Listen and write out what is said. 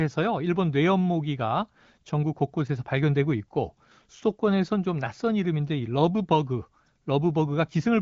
해서요. 일본 뇌염모기가 전국 곳곳에서 발견되고 있고 수도권에선 좀 낯선 이름인데 이 러브버그 러브버그가 기승을